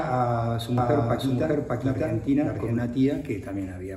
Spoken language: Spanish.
deja a su mujer Paquita, la argentina, con una tía que también había